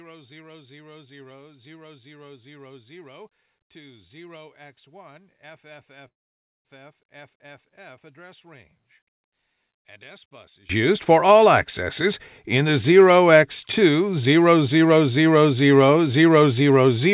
00000000 to 0x1 FFFF address range. And SBus is used for all accesses in the 0x2 2 to